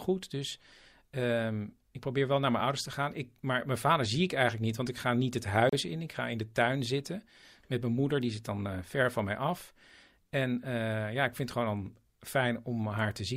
goed. Dus ehm, ik probeer wel naar mijn ouders te gaan. Ik, maar mijn vader zie ik eigenlijk niet, want ik ga niet het huis in. Ik ga in de tuin zitten met mijn moeder, die zit dan eh, ver van mij af. En eh, ja, ik vind het gewoon fijn om haar te zien.